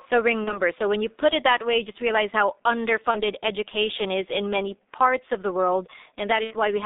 So ring numbers. So when you put it that way, you just realize how underfunded education is in many parts of the world. And that why we